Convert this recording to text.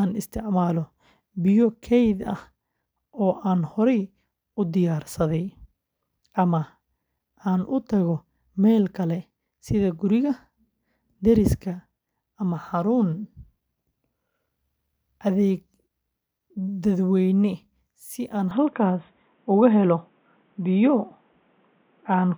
aan isticmaalo biyo keyd ah oo aan horey u diyaarsaday, ama aan u tago meel kale sida guriga deriska ama xarun adeeg dadweyne si aan halkaas uga helo biyo aan